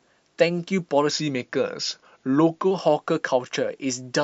thank you policymakers local hawker culture is dying